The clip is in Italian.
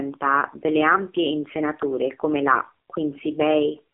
presenta delle ampie insenature come la "Quincy Bay".